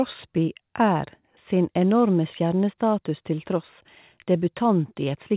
Crosby er - sin enorme stjernestatus til tross - debutant i et